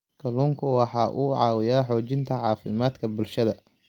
Kalluunku waxa uu caawiyaa xoojinta caafimaadka bulshada.